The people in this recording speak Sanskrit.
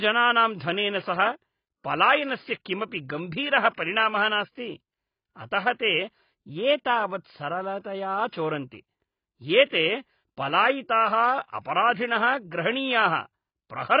अन्यजनानाम् धनेन सह पलायनस्य किमपि गम्भीरः परिणामः नास्ति, अतः ते एतावत् सरलतया चोरन्ति। एते पलायिताः अपराधिणः ग्रहणीयाः,